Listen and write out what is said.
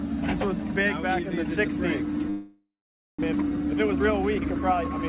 this was big How back in the '60s. if, if it was real weak, you could probably. I